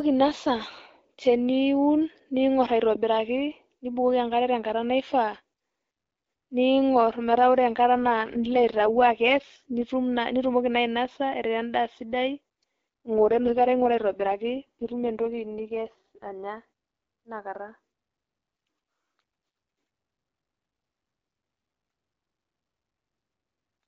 aainosa teniun ning'or aitobiraki nibukoki enkare tenkata naifaa niing'or metaa ore enkata naa iloaitayu akes nitumoki naa ainosa etaa endaa sidai ing'ora enoshi kata irngura aitobiraki nikes anya tinakata .